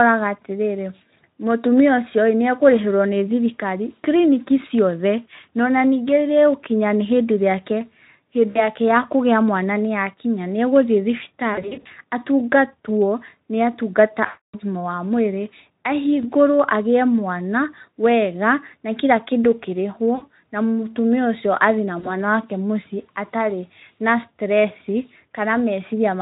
ũkoraga atĩrĩrĩ, mũtumia ũcio nĩ ekũrĩhĩrwo nĩ thirikari kiriniki ciothe, ona ningĩ nĩ ĩgũkinya hĩndĩ yake ya kũgĩa mwana nĩ yakinya nĩ egũthiĩ thibitarĩ, atungatwo nĩ atungata ũgima wa mwĩrĩ, ahingũrwo agĩe mwana wega, na kira kĩndũ kĩrĩhwo, na mũtumia ũcio athi na mwana wake mũciĩ atarĩ na stress kana meciria